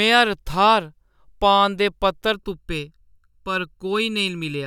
में हर थाह्‌र पान दे पत्तर तुप्पे पर कोई नेईं मिलेआ।